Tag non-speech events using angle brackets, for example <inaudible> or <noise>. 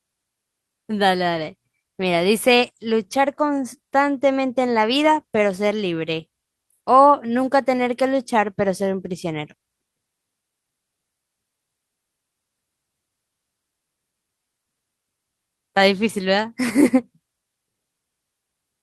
Dale, dale. Mira, dice luchar constantemente en la vida, pero ser libre. O nunca tener que luchar, pero ser un prisionero. Está difícil, ¿verdad? <laughs>